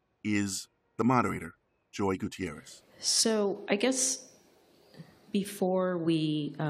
is the moderator, Joy Gutierrez. So, I guess before we,